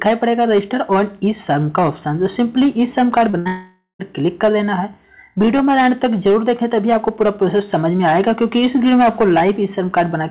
पड़ेगा register on ई सम का option तो सिंपली ई सम कार्ड बनाने क्लिक कर देना है वीडियो में एंड तक जरूर देखें तभी आपको पूरा प्रोसेस समझ में आएगा क्योंकि इस वीडियो में आपको लाइव ई सम कार्ड बना